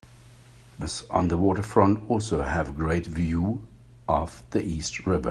The vendors on the waterfront also have a great view of the East River.